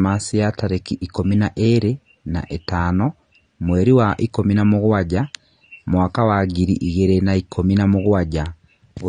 ya tarĩki ikũmi na ĩĩrĩ na ĩtano mweri wa ikũmi na mũgwanja mwaka wa ngiri igĩrĩ na ikũmi na mũgwanja,